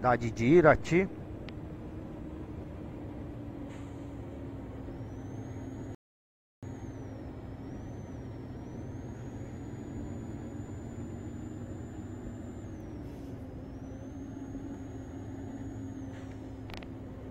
cidade de Irati.